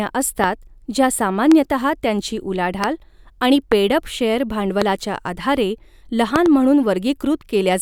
असतात ज्या सामान्यतः त्यांची उलाढाल आणि पेड अप शेय़र भांडवलाच्या आधारे लहान म्हणून वर्गीकृत केल्या